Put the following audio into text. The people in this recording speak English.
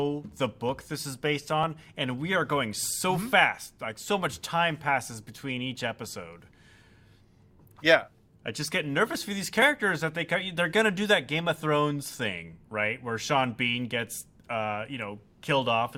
the book this is based on, and we are going so mm-hmm. fast. Like, so much time passes between each episode. Yeah. I just get nervous for these characters that they they're gonna do that Game of Thrones thing, right? Where Sean Bean gets, uh, you know, killed off